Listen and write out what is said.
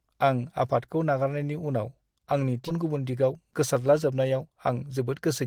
आं आफादखौ नागारनायनि उनाव आंनि गुबुन गुबुन दिगआव गोसारद्लाजोबनायाव आं जोबोद गोसो